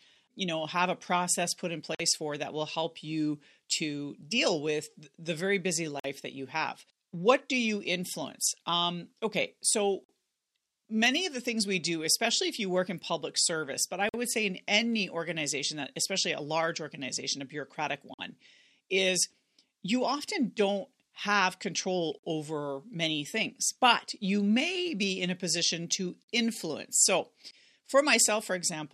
you know, have a process put in place for that will help you to deal with the very busy life that you have. What do you influence? Um, okay, so many of the things we do, especially if you work in public service, but I would say in any organization, that especially a large organization, a bureaucratic one, is you often don't have control over many things, but you may be in a position to influence. So for myself, for example,